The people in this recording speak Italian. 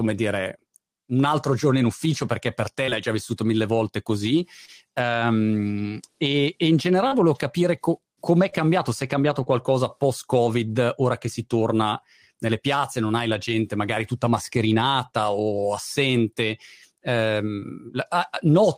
come dire, un altro giorno in ufficio perché per te l'hai già vissuto mille volte così. Um, e, e, in generale volevo capire co- com'è cambiato, se è cambiato qualcosa post-Covid, ora che si torna nelle piazze, non hai la gente magari tutta mascherinata o assente. Um, la, noti